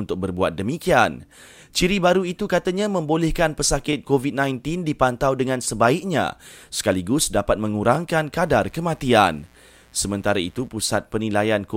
untuk berbuat demikian. Ciri baru itu katanya membolehkan pesakit COVID-19 dipantau dengan sebaiknya sekaligus dapat mengurangkan kadar kematian. Sementara itu, Pusat Penilaian